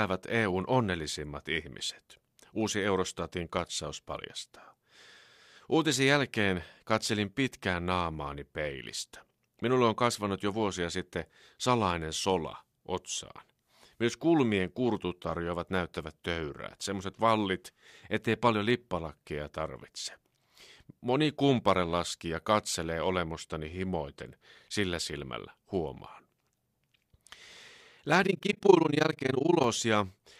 elävät EUn onnellisimmat ihmiset. Uusi Eurostatin katsaus paljastaa. Uutisen jälkeen katselin pitkään naamaani peilistä. Minulle on kasvanut jo vuosia sitten salainen sola otsaan. Myös kulmien kurtut tarjoavat näyttävät töyräät, semmoiset vallit, ettei paljon lippalakkeja tarvitse. Moni kumpare ja katselee olemustani himoiten, sillä silmällä huomaan. Lähdin kipuilun jälkeen ulos ja